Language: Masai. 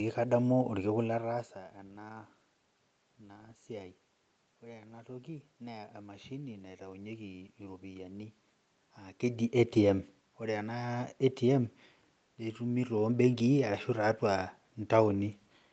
Eeeh kadamu orkekun lataasa ena siai naa ore ena toki naa emashini naitaunyeki iropiani naa keji ATM. Ore ena ATM ketumi to mbenkii arashu tiatua ntaoni.